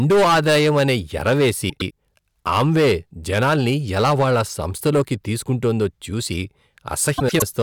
ఆదాయం అనే ఎరవేసి ఆమ్వే జనాల్ని ఎలా వాళ్ళ సంస్థలోకి తీసుకుంటోందో చూసి అసహ్యమేస్తోంది.